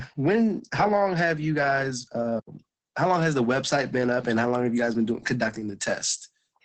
when how long have you guys uh, how long has the website been up and how long have you guys been doing conducting the test?